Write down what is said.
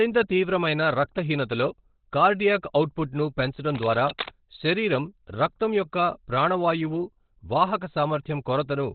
మరింత తీవ్రమైన రక్తహీనతలో, కార్డియాక్ అవుట్పుట్ను పెంచడం ద్వారా శరీరం, రక్తం యొక్క ప్రాణవాయువు వాహక సామర్థ్యం కొరతను